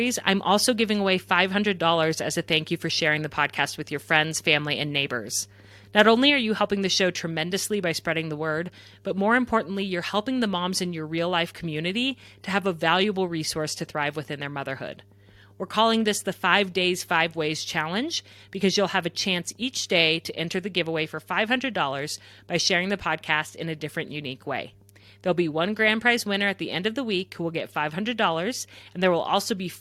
I'm also giving away $500 as a thank you for sharing the podcast with your friends, family, and neighbors. Not only are you helping the show tremendously by spreading the word, but more importantly, you're helping the moms in your real life community to have a valuable resource to thrive within their motherhood. We're calling this the Five Days, Five Ways Challenge because you'll have a chance each day to enter the giveaway for $500 by sharing the podcast in a different, unique way. There'll be one grand prize winner at the end of the week who will get $500, and there will also be